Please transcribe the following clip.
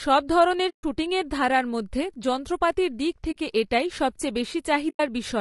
সব ধরনের শ্যুটিংয়ের ধারার মধ্যে, যন্ত্রপাতির দিক থেকে এটাই সবচেয়ে বেশি চাহিদার বিষয়।